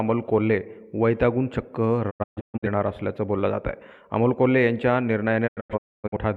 अमोल कोल्हे वैतागून चक्क राजीनामा देणार असल्याचं बोललं जात आहे अमोल कोल्हे यांच्या निर्णयाने राष्ट्रवादीला मोठा